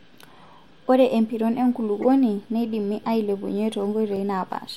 Ore empiron enkulukuoni neidimi ailepunyie too koitoi naapaasaha;